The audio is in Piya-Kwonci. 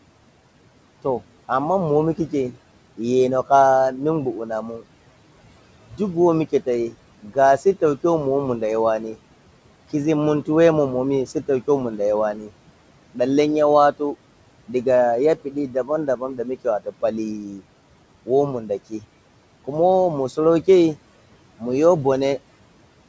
toh amman momi kikkei yeno ka minguddinamun duk whei mikkei tayi ga sittau kei whe mom munda yuwani kizi munri wemoi momi sittau kei whe munda yuwani ɗan lenya watu diga yapidi dabandaban dameki pali who munda khi kuma who musurou kei muyo mbonne